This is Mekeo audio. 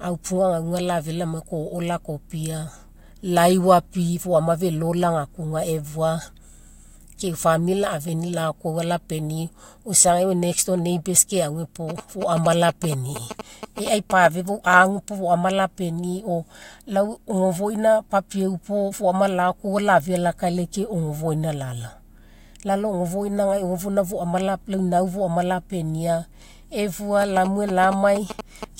Aupuga gagauga lafia lamai kai o'o lakopia, laifapii kai foama felo lagakuga efua. ke e'u famili la'afeni lakoaua lapenii or isagai nextdoor neighbors keagu puo foama lapenii. E'a ipafe fou agu puo foama lapenii or lau ogofoina papieu puo foama lakoaua lafia lakailai ke ogofoina lalao. Lalao ogofoinagai, ogofoina lau inau foama lapenia, efua lamue lamai